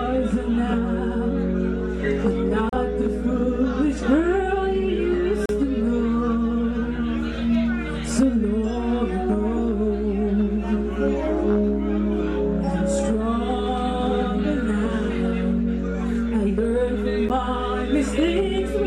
So long ago mistakes which